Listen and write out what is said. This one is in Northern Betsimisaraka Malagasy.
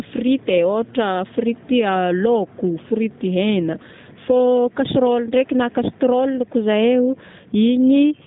frity e. Ôhatra frity laoko, frity hena. Fô casserole ndraiky na castrol hoy koa zahay ao, igny